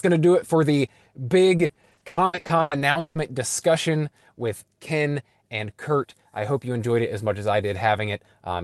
going to do it for the big Comic Con announcement discussion with Ken and Kurt. I hope you enjoyed it as much as I did having it. Um,